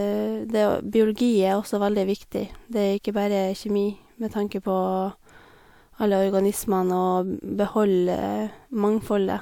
det Og biologi er også veldig viktig, det er ikke bare kjemi, med tanke på alle organismene og beholde mangfoldet.